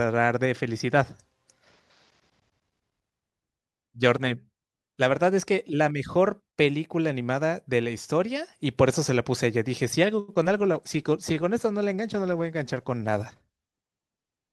llorar de felicidad. Your Name. La verdad es que la mejor película animada de la historia y por eso se la puse a ella. Dije, si algo con algo, la- si, con, si con esto no la engancho, no la voy a enganchar con nada.